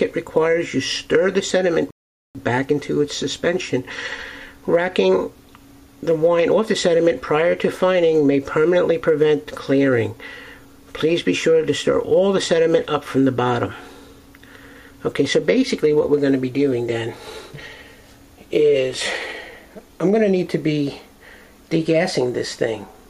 kit requires you stir the sediment back into its suspension. Racking the wine off the sediment prior to fining may permanently prevent clearing. Please be sure to stir all the sediment up from the bottom. Okay, so basically what we're going to be doing then is I'm going to need to be degassing this thing